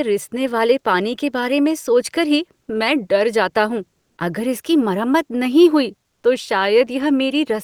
रिसने वाले पानी के बारे में सोच कर ही मैं डर जाता हूँ। अगर इसकी मरम्मत नहीं हुई तो शायद यह मेरी